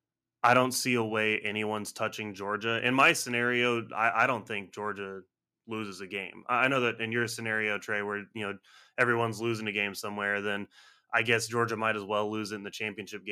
I don't see a way anyone's touching Georgia. In my scenario, I, I don't think Georgia loses a game. I know that in your scenario, Trey, where you know everyone's losing a game somewhere, then I guess Georgia might as well lose it in the championship